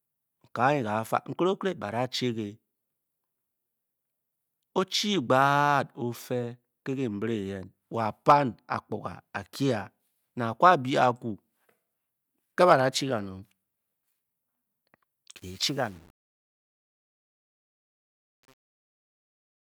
nke anyi káfá nkure-okere ba’ da check e o-chi agba'at ófe kekiibre eyen wa pán akpuga a'kyáá na a'ku bi-aaaaku ke ba da-chi kanng, kiichi kanong kiibre ba yu-o-o'yu